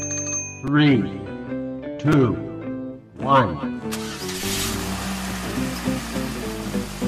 Three, two, one.